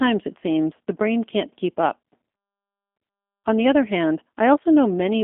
sometimes it seems the brain can't keep up. On the other hand, I also know many